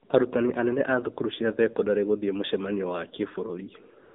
Arutani anene a thukuru cia thekodarĩ gũthii mũcemanio wa kĩbũrũrĩ.